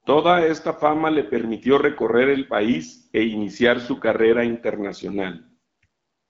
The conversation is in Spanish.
Toda esta fama le permitió recorrer el país e iniciar su carrera internacional.